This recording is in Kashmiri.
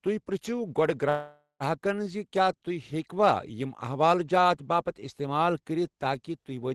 تُہۍ پرِٛژھِو گۅڈٕ گراہکن زِ کیا تُہۍ ہیٚکہِ وا یِم حوال جات باپَتھ استعمال کرِتھ تاکہِ تُہۍ